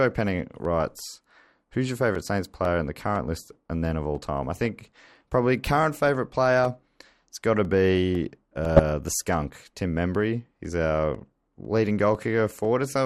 Penning writes, "Who's your favorite Saints player in the current list and then of all time?" I think probably current favorite player. It's got to be uh, the skunk Tim Membrey. He's our leading goal kicker forward. It's